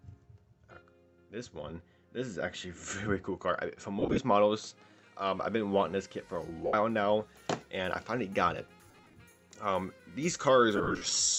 this one, this is actually a very cool card from Mobius Models. Um, I've been wanting this kit for a while now, and I finally got it. Um, these cars are so